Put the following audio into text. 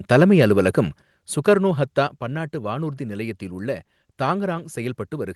தலைமை அலுவலகம் Soekarno Hatta பன்னாட்டு வானூர்தி நிலையத்தில் உள்ள தாங்ராங் செயல்பட்டு